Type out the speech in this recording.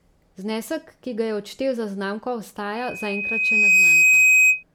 Znesek, ki ga je odštel za znamko, ostaja zaenkrat še neznanka.